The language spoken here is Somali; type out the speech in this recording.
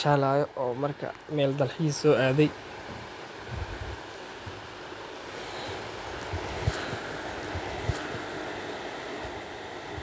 bashaalayo oo marka meel dalxiis loo adey.